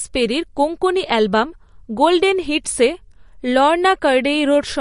পেরির Konkani album golden হিটসে Lorna কর্ডেইরোর